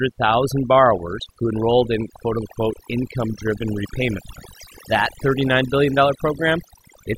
800,000 borrowers who enrolled in quote unquote income driven repayment plans. That $39 billion program it's